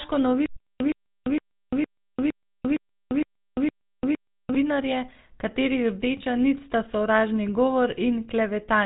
novinarsko novinarje, katerih rdeča nit sta sovražni govor in klevetanje.